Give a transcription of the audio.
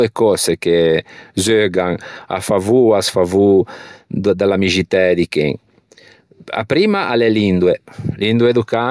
cöse che zeugan a favô o à sfavô de l'amixitæ di chen. A primma a l'é l'indoe. L'indoe do can,